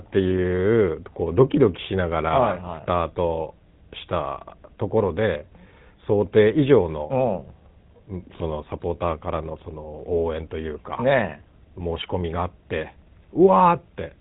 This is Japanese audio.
ていうこうドキドキしながらスタートしたところで、はいはい、想定以上のそのサポーターからのその応援というか、ね、申し込みがあってうわーって。